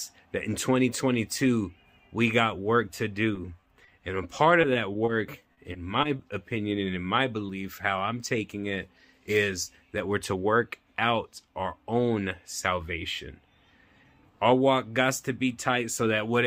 that in 2022, we got work to do. And a part of that work, in my opinion and in my belief, how I'm taking it, is that we're to work out our own salvation our walk got to be tight so that whatever